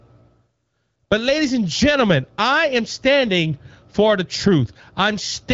But, ladies and gentlemen, I am standing for the truth. I'm